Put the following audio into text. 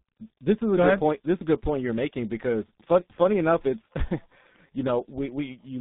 This is a Go good ahead. point. This is a good point you're making because fun, funny enough, it's you know, we, we you